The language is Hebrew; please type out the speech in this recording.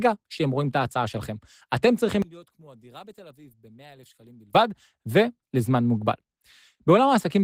שהם רואים את ההצעה שלכם. אתם צריכים להיות כמו הדירה בתל אביב ב-100,000 שקלים בלבד, ולזמן מוגבל. בעולם העסקים